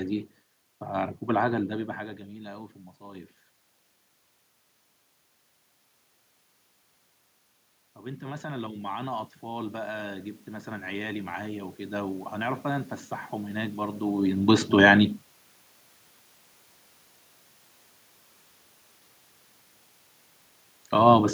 دي فركوب العجل ده بيبقى حاجة جميلة قوي في المصايف طب انت مثلا لو معانا اطفال بقى جبت مثلا عيالي معايا وكده وهنعرف بقى نفسحهم هناك برضو وينبسطوا يعني اه بس